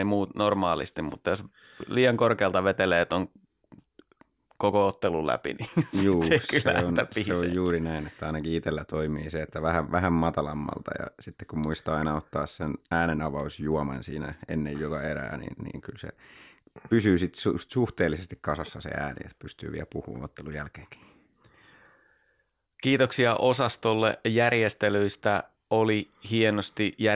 muut normaalisti, mutta jos liian korkealta vetelee, että on koko ottelun läpi, niin Juu, se, on, se on juuri näin, että ainakin itsellä toimii se, että vähän, vähän matalammalta ja sitten kun muistaa aina ottaa sen äänenavausjuoman siinä ennen joka erää, niin, niin kyllä se pysyy sit su- suhteellisesti kasassa se ääni, että pystyy vielä puhumaan ottelun jälkeenkin. Kiitoksia osastolle järjestelyistä. Oli hienosti